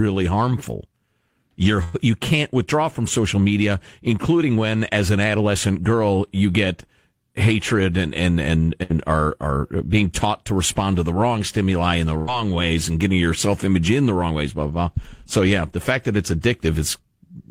really harmful. You're you can't withdraw from social media, including when, as an adolescent girl, you get hatred and and and and are are being taught to respond to the wrong stimuli in the wrong ways and getting your self image in the wrong ways. Blah, blah blah. So yeah, the fact that it's addictive is